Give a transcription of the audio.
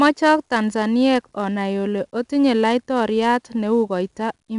"Amachok Tanzaniek onai ole otinye laitoriat ne u koita